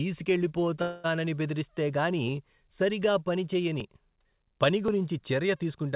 తీసుకెళ్ళిపోతానని బెదిరిస్తే కానీ సరిగా పని చేయని పని గురించి చర్య తీసుకుంటామని